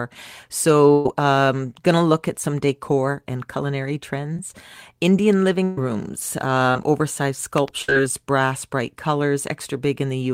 So, um, going to look at some decor and culinary trends, Indian living rooms, um, oversized sculptures, brass, bright colors, extra big in the